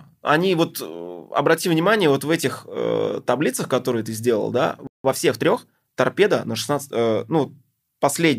Они вот, э, обрати внимание, вот в этих э, таблицах, которые ты сделал, да, во всех трех торпеда на 16, э, ну, последняя